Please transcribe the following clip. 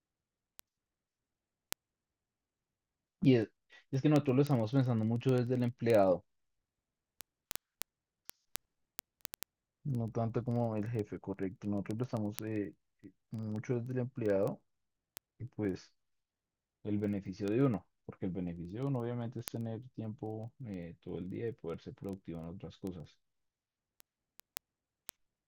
Y es, es que nosotros lo estamos pensando mucho desde el empleado, no tanto como el jefe, correcto. Nosotros lo estamos eh, mucho desde el empleado y pues... el beneficio de uno, porque el beneficio de uno obviamente es tener tiempo eh, todo el día y poder ser productivo en otras cosas.